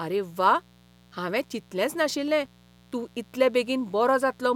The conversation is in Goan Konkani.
आरे व्वा! हावें चिंतलेंच नाशिल्लें तूं इतले बेगीन बरो जातलो